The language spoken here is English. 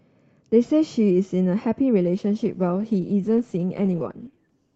they said she is in a happy relationship while he isn't seeing anyone